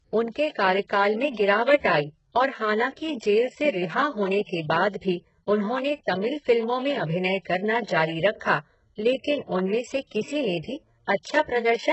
उनके कार्यकाल में गिरावट आई और हालाँकि जेल से रिहा होने के बाद भी उन्होंने तमिल फ़िल्मों में अभिनय करना जारी रखा, लेकिन उनमें से किसी ने भी अच्छा प्रदर्शन